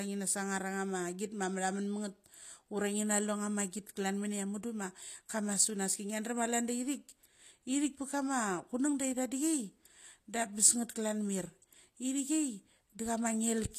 ngina sangnar ang ama git mramun mangeth. Ura ngina lu anga git klan minia mudu ma kama sunaski ngia drem ia klan ia ithik, ithik pa kama chunung da ithadai da bes mamar ia klan mir, ithiai da kama ngelki,